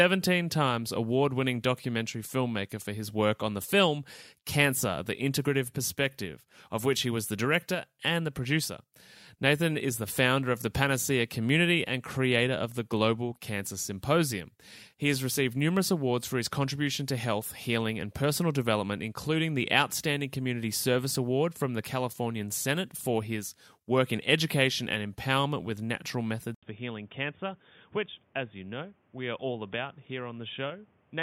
17 times award winning documentary filmmaker for his work on the film Cancer The Integrative Perspective, of which he was the director and the producer. Nathan is the founder of the Panacea community and creator of the Global Cancer Symposium. He has received numerous awards for his contribution to health, healing, and personal development, including the Outstanding Community Service Award from the Californian Senate for his work in education and empowerment with natural methods for healing cancer, which, as you know, we are all about here on the show.